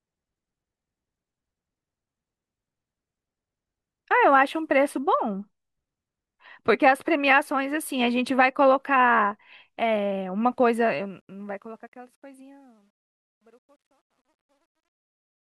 Ah, eu acho um preço bom. Porque as premiações, assim, a gente vai colocar é, uma coisa, eu n- não vai colocar aquelas coisinhas brocochô, não. Vamos colocar umas coisas